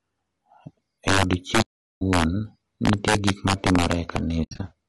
E odiechieng’no owuon, nitie gik ma timore e kanisa .